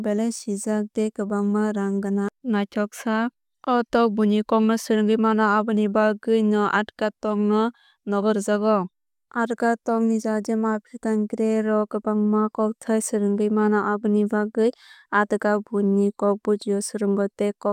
belai sijak tei kwbangma rong gwnang naithok sak. O tok bui ni kok no swrungwui mano aboni bagwui no atka tok no nogo rwjago. Atka tok ni jaat jemon African Grey rok kwbangma kokthai swrungwui mano aboni bagwui atka buini kok bjio swrungo tei kok